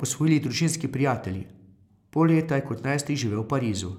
posvojili družinski prijatelji, pol leta je kot najstnik živel v Parizu.